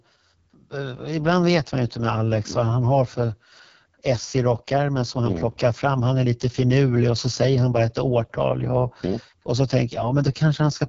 Eh, ibland vet man ju inte med Alex vad han har för S i rockärmen som han mm. plockar fram. Han är lite finurlig och så säger han bara ett årtal. Ja. Mm. Och så tänker jag, ja men då kanske han ska